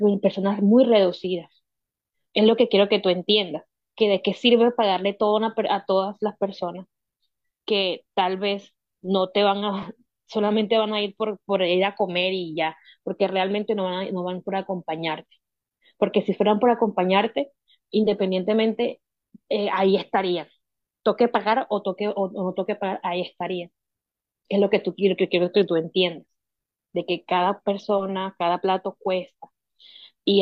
personas muy reducidas. Es lo que quiero que tú entiendas, que de qué sirve pagarle todo a una per- a todas las personas que tal vez no te van a, solamente van a ir por, por ir a comer y ya, porque realmente no van a- no van por acompañar porque si fueran por acompañarte, independientemente, eh, ahí estarías. Toque pagar o, toque, o, o no toque pagar, ahí estarías. Es lo que tú quiero que quiero que tú entiendas, de que cada persona, cada plato cuesta y